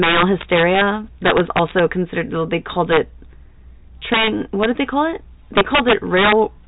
male hysteria that was also considered, they called it train, what did they call it? They called it rail